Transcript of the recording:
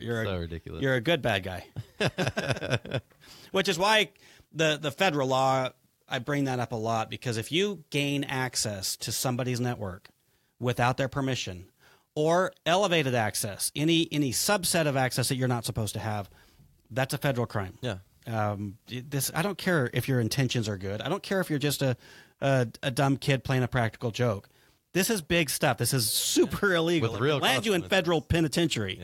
you're so a, ridiculous. You're a good bad guy. Which is why the the federal law I bring that up a lot because if you gain access to somebody's network without their permission or elevated access, any any subset of access that you're not supposed to have, that's a federal crime. Yeah. Um, this I don't care if your intentions are good. I don't care if you're just a, a, a dumb kid playing a practical joke. This is big stuff. This is super yeah. illegal. With real land you in federal penitentiary.